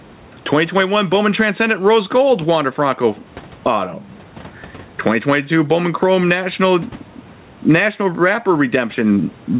2021 Bowman Transcendent Rose Gold Wander Franco Auto. 2022 Bowman Chrome National National Wrapper Redemption